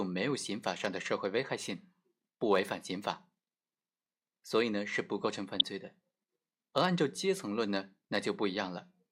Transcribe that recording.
没有刑法上的社会危害性，不违反刑法，所以呢是不构成犯罪的。而按照阶层论呢，那就不一样了。